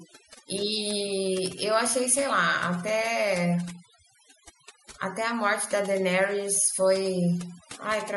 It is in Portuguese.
E eu achei, sei lá, até, até a morte da Daenerys foi. Ai, pra